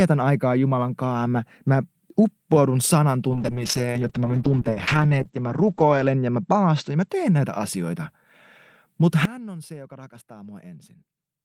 vietän aikaa Jumalan kanssa. Mä, mä uppoudun sanan tuntemiseen, jotta mä voin tuntea hänet ja mä rukoilen ja mä paastun ja mä teen näitä asioita – mutta hän on se, joka rakastaa mua ensin.